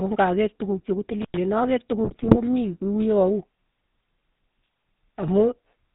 ng'akeer tukuk chuk kotilileen, nakeer tukuk chuk komii ku yekau, amu